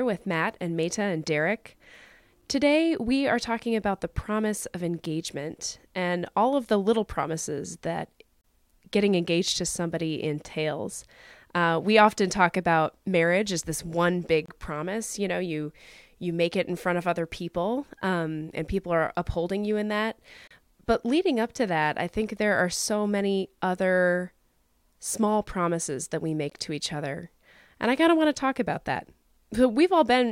with Matt and Meta and Derek. Today, we are talking about the promise of engagement and all of the little promises that getting engaged to somebody entails. Uh, we often talk about marriage as this one big promise. You know, you you make it in front of other people, um, and people are upholding you in that. But leading up to that, I think there are so many other small promises that we make to each other, and I kind of want to talk about that so we've all been